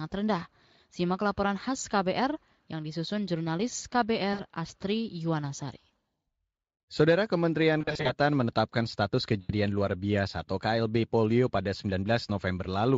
rendah. Simak laporan khas KBR yang disusun jurnalis KBR Astri Yuwanasari. Saudara Kementerian Kesehatan menetapkan status kejadian luar biasa atau KLB polio pada 19 November lalu.